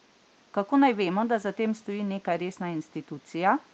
Kako naj vemo, da za tem stoji neka resna institucija?